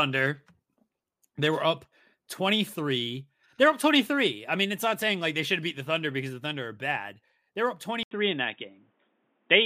Thunder. They were up 23. They're up 23. I mean, it's not saying like they should have beat the Thunder because the Thunder are bad. They were up 23 in that game. They